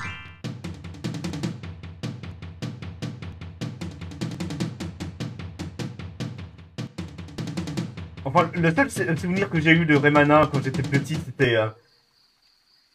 le seul souvenir que j'ai eu de Remana quand j'étais petit, c'était... Euh,